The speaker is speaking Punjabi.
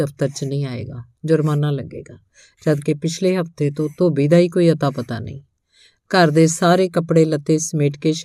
ਦਫ਼ਤਰ 'ਚ ਨਹੀਂ ਆਏਗਾ ਜੁਰਮਾਨਾ ਲੱਗੇਗਾ ਜਦ ਕਿ ਪਿਛਲੇ ਹਫਤੇ ਤੋਂ ਧੋਬੀ ਦਾ ਹੀ ਕੋਈ ਅਤਾ ਪਤਾ ਨਹੀਂ ਘਰ ਦੇ ਸਾਰੇ ਕੱਪੜੇ ਲੱਤੇ ਸਮੇਟ ਕੇ